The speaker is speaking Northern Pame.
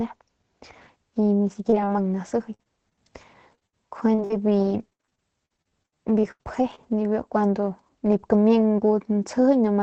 y nisiquiera man nasijiñ kujande biu gapje kuando nip kamien ngu ntsjiñ no mas